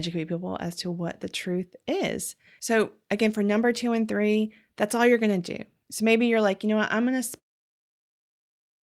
educate people as to what the truth is. So, again, for number two and three, that's all you're going to do. So maybe you're like, you know what, I'm going to spend one weekend